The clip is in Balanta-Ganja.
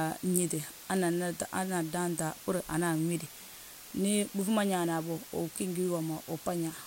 ñite, hana adanta bbúru anan widi. Ndi buŧi ma ñaan habo, ugí ngi wii woma ubba ñaa,